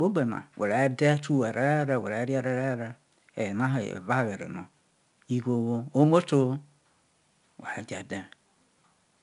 ogbe na whe re rie erere oye na ho evawere no igho awo omoto wa re je dhe